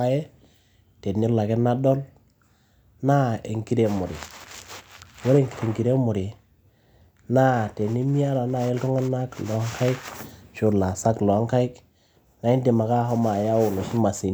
baye tenelo ake nadol naa enkiremore ore enkiremore naa tenimiata naaji iltung'anak loonkaik ashu ilaasak loonkaik naa indim ake ahomo ayau noshi mashinini